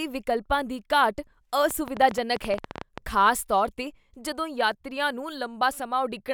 ਵਿਕਲਪਾਂ ਦੀ ਘਾਟ ਅਸੁਵਿਧਾਜਨਕ ਹੈ, ਖ਼ਾਸ ਤੌਰ 'ਤੇ ਜਦੋਂ ਯਾਤਰੀਆਂ ਨੂੰ ਲੰਬਾ ਸਮਾਂ ਉਡੀਕਣਾ